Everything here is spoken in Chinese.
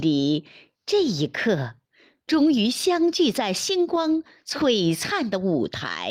里，这一刻终于相聚在星光璀璨的舞台。